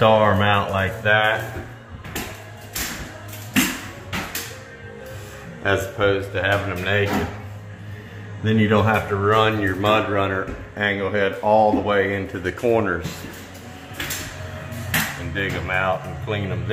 star them out like that. As opposed to having them naked. Then you don't have to run your mud runner angle head all the way into the corners and dig them out and clean them